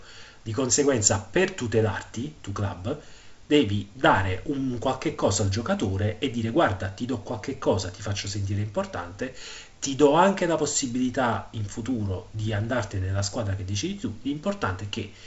Di conseguenza, per tutelarti, tu club, devi dare un qualche cosa al giocatore e dire guarda, ti do qualche cosa, ti faccio sentire importante, ti do anche la possibilità in futuro di andartene nella squadra che decidi tu. L'importante è che